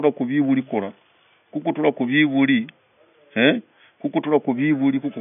kuvivulii kulah kukutrah kukutrah eee kukutrah kuvivulii